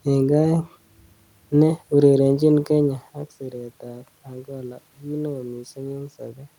Eng aek ne urerenjin Kenya ak siret ab Angola ko ki neo missing eng sabet.